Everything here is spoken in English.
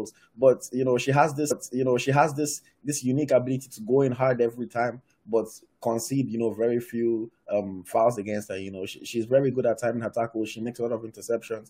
but you know she has this this unique ability to go in hard every time but concede you know very few um, fouls against her you know she, she's very good at timing her tackles she makes a lot of interceptions